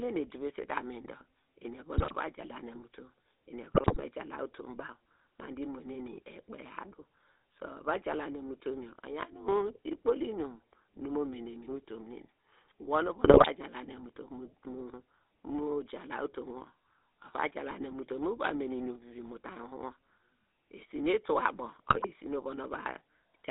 Eduvese jalanem utomn dor, eni evon ova jala utomn baw ma dor imo neni ekpe adu ova jalanem utomn yor oyan ikpol inum nu mo mene mu utomn neni wor nu uvon ova jalanem mu utomn mu jala utomn wor, ova jalanem utomn uva mene inum vivi mu utain uwonwor, esi nu itu abo oyor esi nu uvon ova